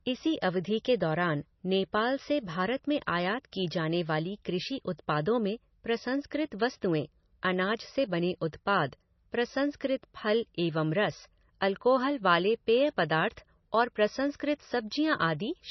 इसी अवधि के दौरान नेपाल से भारत में आयात की जाने वाली कृषि उत्पादों में प्रसंस्कृत वस्तुएं, अनाज से बने उत्पाद, प्रसंस्कृत फल एवं रस, अल्कोहल वाले पेय पदार्थ और प्रसंस्कृत सब्जियां आदि